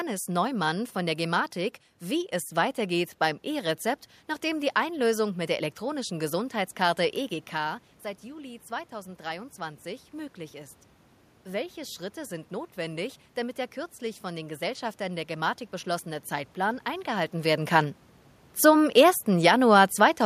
Hannes Neumann von der Gematik, wie es weitergeht beim E-Rezept, nachdem die Einlösung mit der elektronischen Gesundheitskarte EGK seit Juli 2023 möglich ist. Welche Schritte sind notwendig, damit der kürzlich von den Gesellschaftern der Gematik beschlossene Zeitplan eingehalten werden kann? Zum 1. Januar